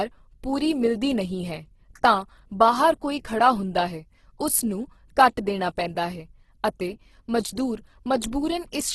ਪੂਰੀ ਮਿਲਦੀ ਨਹੀਂ ਹੈ, ਤਾਂ ਬਾਹਰ ਕੋਈ ਖੜ੍ਹਾ ਹੁੰਦਾ ਹੈ, ਉਸ ਨੂੰ ਕੱਟ ਦੇਣਾ ਪੈਂਦਾ ਹੈ ਅਤੇ ਮਜ਼ਦੂਰ ਮਜਬੂਰਨ ਇਸ